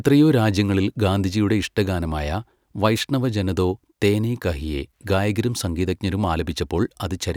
എത്രയോ രാജ്യങ്ങളിൽ ഗാന്ധിജിയുടെ ഇഷ്ടഗാനമായ വൈഷ്ണവ ജന തോ തേനേ കഹിയേ ഗായകരും സംഗീതജ്ഞരും ആലപിച്ചപ്പോൾ അത്